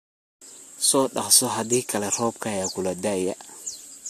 Sodoqso hadi kale roobka aya kulada'ay.